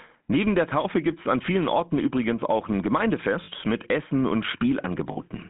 Neben der Taufe gibt es an vielen Orten übrigens auch ein Gemeindefest mit Essen und Spielangeboten.